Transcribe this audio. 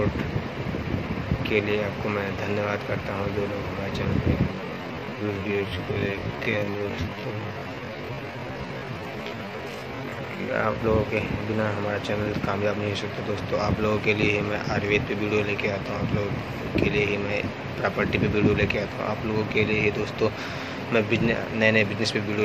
के लिए आपको मैं धन्यवाद करता हूँ जो लोग हमारे चैनल पे वीडियोज़ को देखते हैं दोस्तों कि आप लोगों के बिना हमारा चैनल कामयाब नहीं हो सकता दोस्तों आप लोगों के लिए ही मैं आयुर्वेद पे वीडियो लेके आता हूँ आप लोगों के लिए ही मैं प्रॉपर्टी पे वीडियो लेके आता हूँ आप लोगों के लिए ही दोस्तों मैं बिजनेस नए नए बिजनेस पे वीडियो